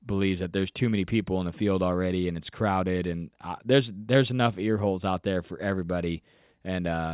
believes that there's too many people in the field already and it's crowded and uh, there's there's enough ear holes out there for everybody, and uh,